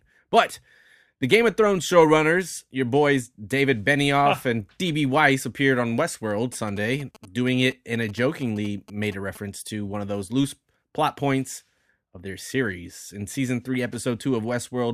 But the Game of Thrones showrunners, your boys David Benioff ah. and DB Weiss, appeared on Westworld Sunday, doing it in a jokingly made a reference to one of those loose plot points of their series. In season three, episode two of Westworld,